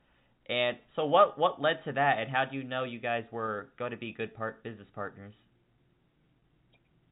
And so, what what led to that, and how do you know you guys were going to be good part business partners?